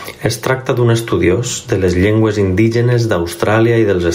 Es tracta d'un estudiós de les llengües indígenes d'Austràlia i dels